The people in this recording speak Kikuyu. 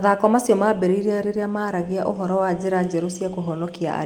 Mathako macio maambĩrĩirie rĩrĩa maaragia ũhoro wa njĩra njerũ cia kũhonokia